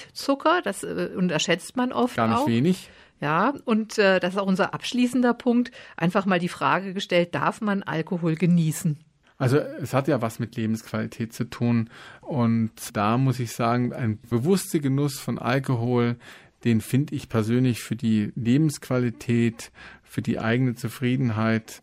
Zucker, das äh, unterschätzt man oft. Gar nicht auch. wenig. Ja, und äh, das ist auch unser abschließender Punkt. Einfach mal die Frage gestellt, darf man Alkohol genießen? Also es hat ja was mit Lebensqualität zu tun. Und da muss ich sagen, ein bewusster Genuss von Alkohol, den finde ich persönlich für die Lebensqualität, für die eigene Zufriedenheit